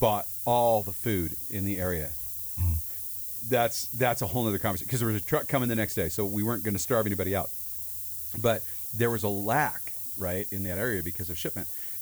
bought all the food in the area. Mm. That's that's a whole other conversation because there was a truck coming the next day, so we weren't going to starve anybody out. But there was a lack right in that area because of shipment,